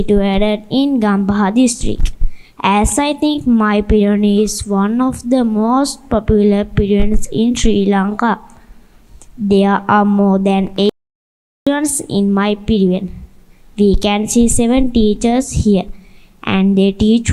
situated in Gampaha district. As I think my period is one of the most popular periods in Sri Lanka. There are more than students in my period. We can see seven teachers here and they teach